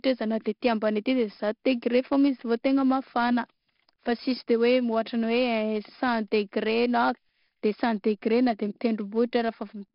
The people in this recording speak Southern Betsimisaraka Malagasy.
aza na de ety ambany ety de zato degré foagnany izy vao tegna mafana fa sisy de hoe mihoatra ny hoe cent degré na deux cent degré na de amy tendrombohitra ara fa